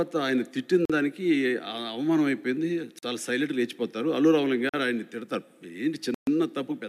ఆయన తిట్టిన దానికి అవమానం అయిపోయింది చాలా సైలెంట్గా లేచిపోతారు అల్లు రామలింగ్ గారు ఆయన్ని తిడతారు ఏంటి చిన్న తప్పు